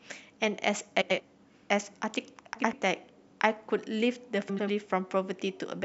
and as an as architect I could lift the family from poverty to a